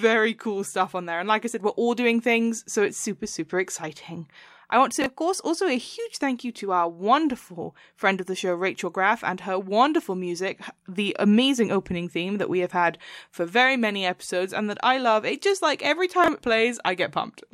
very cool stuff on there. And like I said, we're all doing things, so it's super, super exciting. I want to, of course, also a huge thank you to our wonderful friend of the show, Rachel Graff, and her wonderful music, the amazing opening theme that we have had for very many episodes and that I love. It just like every time it plays, I get pumped,